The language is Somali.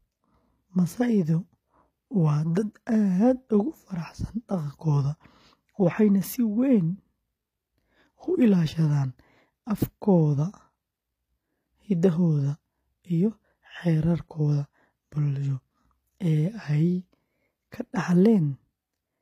Maasai-du waa dad aad ugu faraxsan dhaqankooda, waxayna si weyn u ilaashadaan afkooda, hidahooda, iyo xeerarkooda bulsho ee ay ka dhaxleen